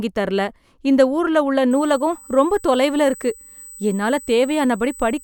வாங்கித் தரல. இந்த ஊர்ல உள்ள நூலகம் ரொம்ப தொலைவில இருக்கு. என்னால தேவையானபடி படிக்க